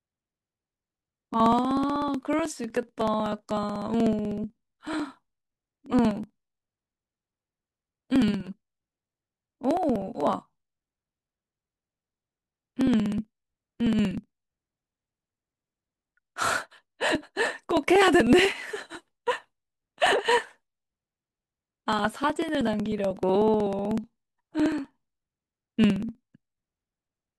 아, 그럴 수 있겠다. 약간, 어. 응. 응. 오, 우와. 응. 응. 응. 꼭 해야 된대. 아, 사진을 남기려고. 응.